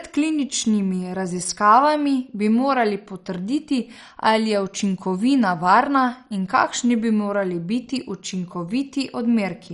predkliničnimi raziskavami bi morali potrditi, ali je učinkovina varna in kakšni bi morali biti učinkoviti odmerki.